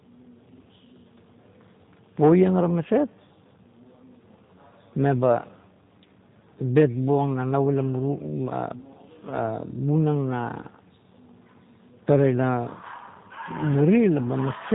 puoiong ara maset meba batbuong na nap ila muri "hesitation, ha" bunang na tara ila muri laba maset